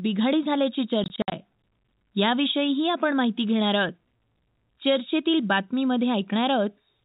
बिघाडी झाल्याची चर्चा आहे याविषयीही आपण माहिती घेणार आहोत चर्चेतील बातमीमध्ये ऐकणार आहोत